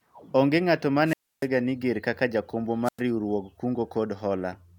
onge ng'at ma ga ni ger kaka jakombwa riwruog kungo kod hola